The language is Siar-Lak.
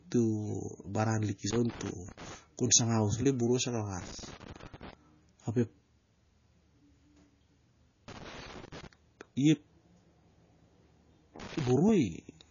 baran liki sah khon sangau saloh ep boroi sai kawas. Ap ep i- ep boroi